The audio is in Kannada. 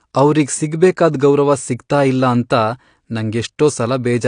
ಅವ್ರಿಗ್ ಸಿಗ್ಬೇಕಾದ್ ಗೌರವ ಸಿಗ್ತಾ ಇಲ್ಲ ಅಂತ ನಂಗೆಷ್ಟೋ ಸಲ